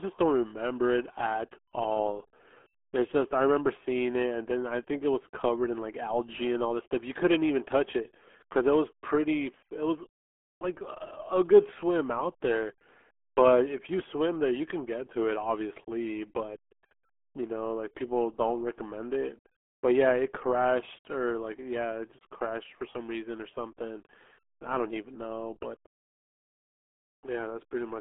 just don't remember it at all. It's just, I remember seeing it, and then I think it was covered in like algae and all this stuff. You couldn't even touch it because it was pretty, it was like a good swim out there. But if you swim there, you can get to it, obviously, but you know, like people don't recommend it but yeah, it crashed or like yeah, it just crashed for some reason or something, and I don't even know. But yeah, that's pretty much